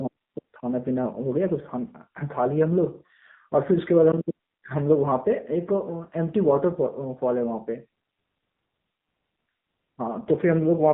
वहाँ कुछ खाना पीना हो गया कुछ खा खा लिए हम लोग और फिर उसके बाद हम हम लोग वहाँ पे एक एम्प्टी वाटर फॉल है वहाँ पे हाँ तो फिर हम लोग वहाँ